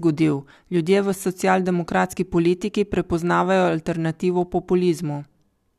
zgodil, ljudje v socialdemokratski politiki prepoznavajo alternativo populizmu.